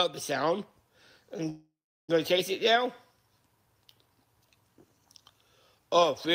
love the sound. I'm going to taste it now. Oh,